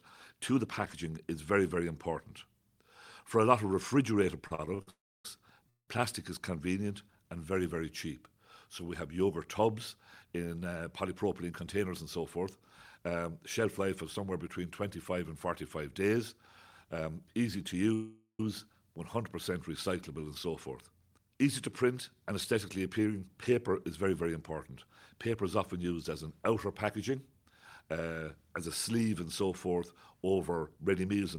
to the packaging is very very important. For a lot of refrigerated products, plastic is convenient and very, very cheap. So we have yogurt tubs in uh, polypropylene containers and so forth. Um, shelf life of somewhere between 25 and 45 days. Um, easy to use, 100% recyclable and so forth. Easy to print and aesthetically appearing paper is very, very important. Paper is often used as an outer packaging, uh, as a sleeve and so forth over ready meals and